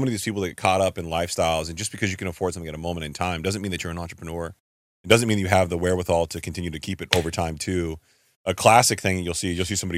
many of these people that get caught up in lifestyles and just because you can afford something at a moment in time doesn't mean that you're an entrepreneur it doesn't mean you have the wherewithal to continue to keep it over time too a classic thing you'll see you'll see somebody